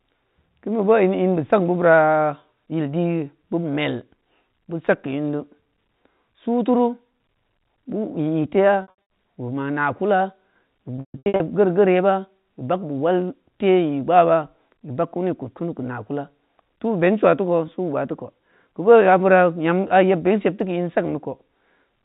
Kin beu boo in inbe sang beu beura yildi beu mel beu sag keu indo suu turu gu’ii tehya beu ma na kula beu vel eyyed geuri yeba beu bag beu wal the nyi gbaab beu bag kunu beu kudkunu keu naa kula suu bengsuwa teu kou suu gbaa teu kou keu boo abura yem a yeb bengs teu keu in sagndi kou